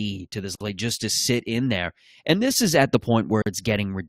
to this like just to sit in there. And this is at the point where it's getting